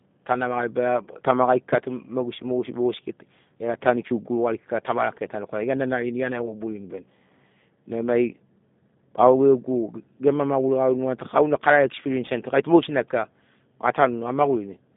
tana vaga ribaia. Tamagai kika tu mogesi mogesi gera tanikiu gurugari kika tamara keki tana vinia korana gia na e guburini bene. Au gegu gema maguri nugariai au na kara a eksperementiani gai tu mogesina kika gatanuni gamagurini